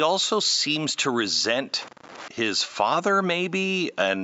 also seems to resent his father, maybe, and